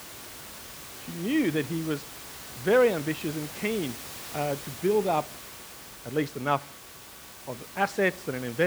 She knew that he was very ambitious and keen uh, to build up at least enough of assets and an